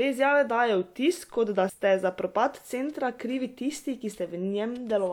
Te izjave dajejo vtis, kot da ste za propad centra krivi tisti, ki ste v njem